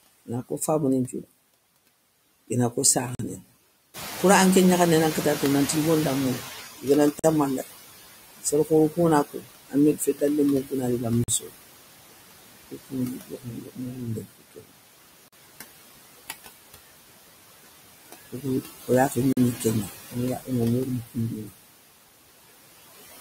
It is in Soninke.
ina ko fabani nthiou da, ina ko sakhani nda, pour anké gnakhané nan kata tou nanti yigo nda mourou, igana ntama laga, sér khoro kou gana ko, améd féda lémou kou nari iga missono, koun kou ni yokhouŋa yokh mouroundé ntou kégna. Okou o yakhé nŋwougni kégna onoya ino mourounou koundou gna,